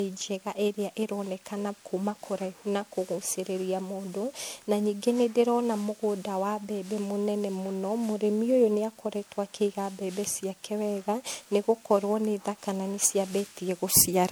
njega ĩrĩa ĩronekana kuma kũraihu na kũgucĩrĩria mũndũ na ningĩ nĩndĩrona mũgũnda wa mbembe mũnene mũno. Mũrĩmi ũyũ nĩakoretwo akĩiga mbembe ciake wega nĩgũkorwo nĩ thaka na nĩ ciambĩtie gũciarana.